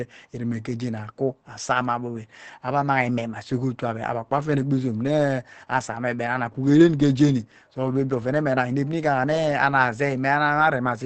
irume ghejeni aukwu asaa mma gbo wen agbe annang emem asei ghee utuu gbee akwaa fene gba izom unee asa mme egben ania kwu ghee ghee ren gee jeni so obie obie ovenn eme na inep mme ighana ume ani asei mme aaa araremi asei